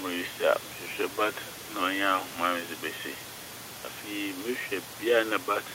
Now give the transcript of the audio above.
mirisi a mehwehwɛ batsem na ɔnye ahoma a medze besi. Afei mehwɛ bea a na batsem